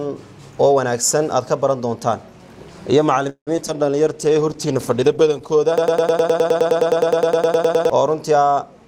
oo wanaagsan aad ka baran doontaan iyo macalimiinta dhallinyarta ee hortiina fadhida badankooda oo runtii ah